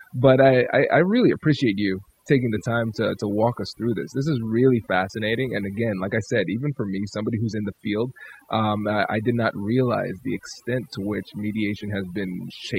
But I, I, I really appreciate you taking the time to to walk us through this. This is really fascinating. And again, like I said, even for me, somebody who's in the field, um, I, I, did not realize the extent to which mediation has been